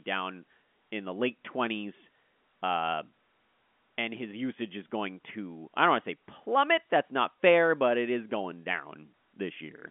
down in the late 20s, uh, and his usage is going to, I don't want to say plummet. That's not fair, but it is going down this year.